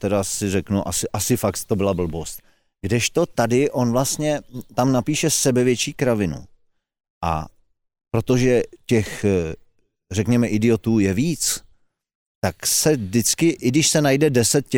teda si řeknu, asi, asi fakt to byla blbost. Když to tady on vlastně tam napíše sebevětší kravinu. A protože těch, eh, řekněme, idiotů je víc, tak se vždycky, i když se najde deset těch,